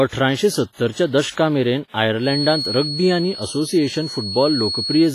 अठरांयशे सत्तर च्या दशका मेरेन आयर्लंडांत रग्बी आनी असोसिएशन फुटबॉल लोकप्रिय